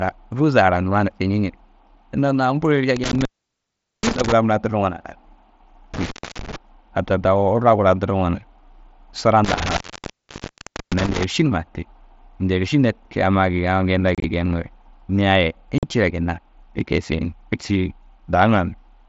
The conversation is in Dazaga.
rûza ara nuwaa fiñiŋ ni inda a unnu aŋ bur êrsa gura mura dirriŋoo na haran. hata dagoo urra gura diriŋoo na sura êrši numa addi. Inda êrši netke amma amma geyinda gii geniŋoore niĩya in ciire ginna daa ŋa